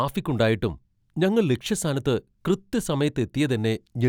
traffic ഉണ്ടായിട്ടും ഞങ്ങൾ ലക്ഷ്യസ്ഥാനത്ത് കൃത്യസമയത്ത് എത്തിയതെന്നെ